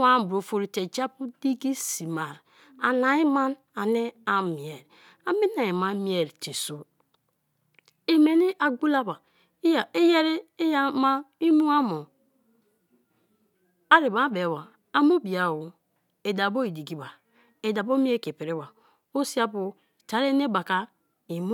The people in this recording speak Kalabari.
ekwen bra fori te japu diki si mai ani-ma ani a mie; amina-a ma mie te so i meni a gbola be eya ìyèrì ì-ama i mua mo? Arima a be ba amu bia o ida bo idikiba, i-da bo mie ke priba osiaputari ne baka, imu,